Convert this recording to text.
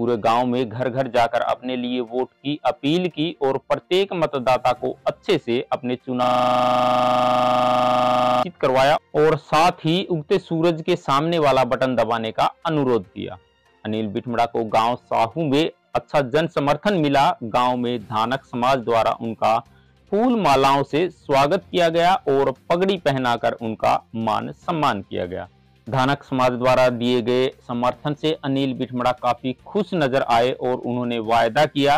पूरे गांव में घर घर जाकर अपने लिए वोट की अपील की और प्रत्येक मतदाता को अच्छे से अपने चुनाव परिचित करवाया और साथ ही उगते सूरज के सामने वाला बटन दबाने का अनुरोध किया अनिल बिठमड़ा को गांव साहू में अच्छा जन समर्थन मिला गांव में धानक समाज द्वारा उनका फूल मालाओं से स्वागत किया गया और पगड़ी पहनाकर उनका मान सम्मान किया गया धानक समाज द्वारा दिए गए समर्थन से अनिल बिठमड़ा काफी खुश नजर आए और उन्होंने वायदा किया